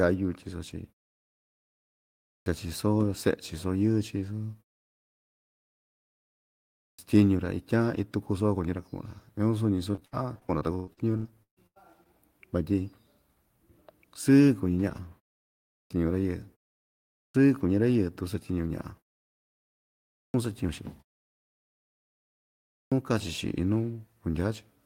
ndyayu tyiso‑chi nakatya‑chi soo seꞌe‑chi soo yɨɨ‑chi soo styiñu‑ra ityan iin tuku soo kuñi‑ra kuꞌu‑ra ñasuu suñi soo tyaꞌan kuꞌu‑ra ta kusatyiñu‑ra vatyi sɨɨ kuñi ñaꞌa satyiñu rayɨɨ sɨɨ kuñi rayɨɨ tu satyiñu ñaꞌa nuu satyiñu‑chi inuu kachi‑chi inuu kundya‑chi